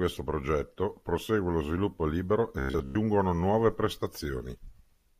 questo progetto, prosegue lo sviluppo libero e si aggiungono nuove prestazioni.